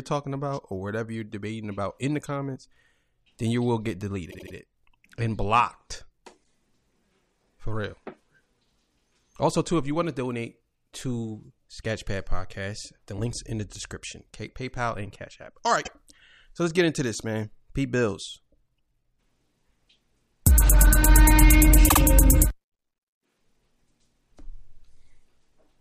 talking about or whatever you're debating about in the comments, then you will get deleted and blocked. For real. Also, too, if you want to donate to Sketchpad Podcast, the links in the description. Okay, PayPal and Cash App. All right. So let's get into this, man. P Bills.